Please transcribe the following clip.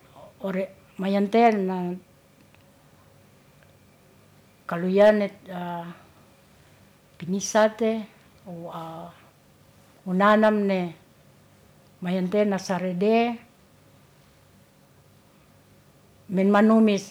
ore mayante'e na kaluya ne pinisate wunanam ne mayante'e nasarede men manumis